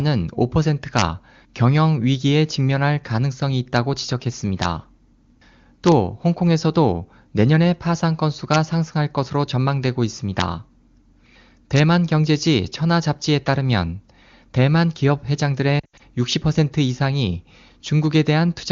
5%가 경영 위기에 직면할 가능성이 있다고 지적했습니다. 또 홍콩에서도 내년에 파산 건수가 상승할 것으로 전망되고 있습니다. 대만 경제지 천하 잡지에 따르면 대만 기업 회장들의 60% 이상이 중국에 대한